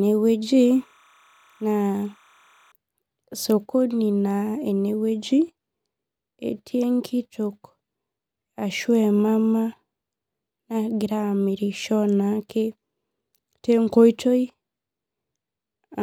tenewueji na sokoni na enewueji etii enkitok ashu emama nagira amirisho tenkoitoi